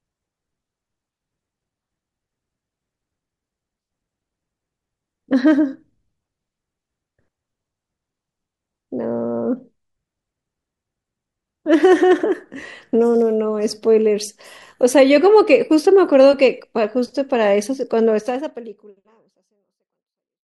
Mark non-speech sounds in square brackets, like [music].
[laughs] No. [laughs] No, no, no, spoilers. O sea, yo como que justo me acuerdo que pa- justo para eso, cuando estaba esa película, o sea, hace no sé cuántos años